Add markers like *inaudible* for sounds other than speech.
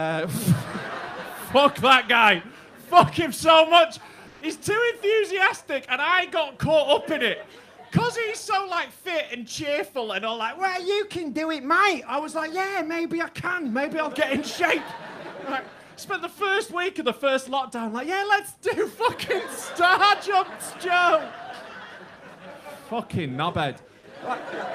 Uh, *laughs* fuck that guy. Fuck him so much. He's too enthusiastic, and I got caught up in it because he's so like fit and cheerful and all like, well, you can do it, mate. I was like, yeah, maybe I can. Maybe I'll get in shape. Like, *laughs* Spent the first week of the first lockdown like, yeah, let's do fucking star jumps, Joe. fucking knobhead.